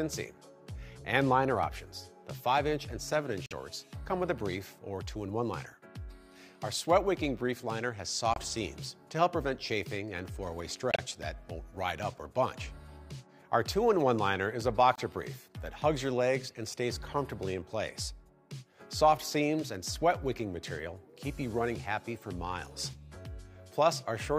inseam, and liner options. The 5-inch and 7-inch shorts come with a brief or 2-in-1 liner. Our sweat wicking brief liner has soft seams to help prevent chafing and four-way stretch that won't ride up or bunch. Our two-in-one liner is a boxer brief that hugs your legs and stays comfortably in place. Soft seams and sweat wicking material keep you running happy for miles. Plus, our shorts